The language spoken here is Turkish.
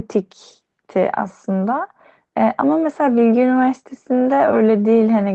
butikti aslında. Ee, ama mesela Bilgi Üniversitesi'nde öyle değil hani